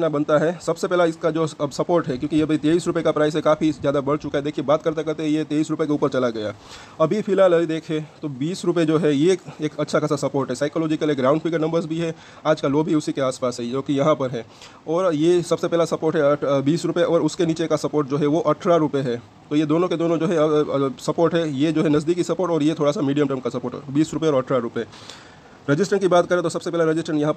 बनता है सबसे पहला इसका जो अब सपोर्ट है क्योंकि ये भाई तेईस रुपये का प्राइस है काफ़ी ज़्यादा बढ़ चुका है देखिए बात करते करते ये तेईस रुपये के ऊपर चला गया अभी फिलहाल अभी देखें तो बीस रुपये जो है ये एक अच्छा खासा सपोर्ट है साइकोलॉजिकल एक ग्राउंड फिगर नंबर्स भी है आज का लो भी उसी के आसपास है जो कि यहाँ पर है और ये सबसे पहला सपोर्ट है बीस रुपये और उसके नीचे का सपोर्ट जो है वो अठारह रुपये है तो ये दोनों के दोनों जो है सपोर्ट है ये जो है नज़दीकी सपोर्ट और ये थोड़ा सा मीडियम टर्म का सपोर्ट है बीस रुपये और अठारह रुपये रजिस्टर की बात करें तो सबसे पहला रजिस्टर यहाँ